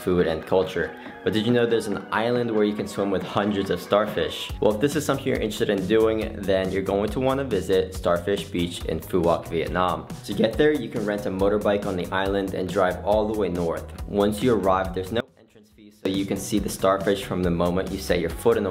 food, and culture. But did you know there's an island where you can swim with hundreds of starfish? Well, if this is something you're interested in doing, then you're going to want to visit Starfish Beach in Phu Quoc, Vietnam. To get there, you can rent a motorbike on the island and drive all the way north. Once you arrive, there's no you can see the starfish from the moment you set your foot in the